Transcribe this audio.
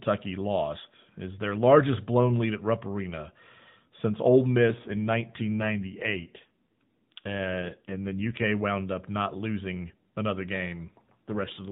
Kentucky lost is their largest blown lead at Rupp Arena since Ole Miss in 1998. Uh, and then UK wound up not losing another game the rest of the